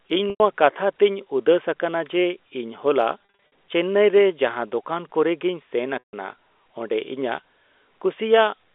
ᱤᱧ ᱱᱚᱣᱟ ᱠᱟᱛᱷᱟ ᱛᱮᱧ ᱩᱫᱟᱹᱥ ᱟᱠᱟᱱᱟ ᱡᱮ ᱤᱧ ᱦᱚᱞᱟ ᱪᱮᱱᱱᱟᱭ ᱨᱮ ᱡᱟᱦᱟᱸ ᱫᱚᱠᱟᱱ ᱠᱚᱨᱮ ᱜᱮᱧ ᱥᱮᱱ ᱟᱠᱟᱱᱟ ᱚᱸᱰᱮ ᱤᱧᱟᱜ ᱠᱩᱥᱤᱭᱟᱜ